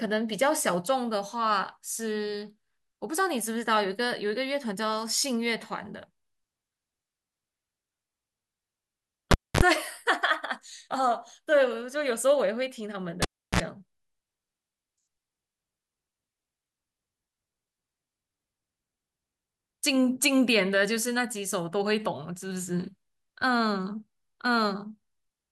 可能比较小众的话是，我不知道你知不知道，有一个有一个乐团叫信乐团的。对，哦，对，我就有时候我也会听他们的这样经经典的就是那几首都会懂，是不是？嗯嗯